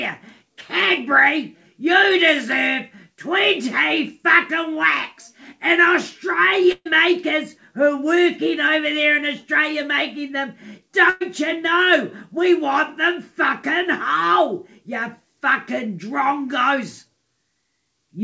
year. Cadbury, you deserve 20 fucking whacks. And Australia makers who are working over there in Australia making them, don't you know? We want them fucking whole, you fucking drongos.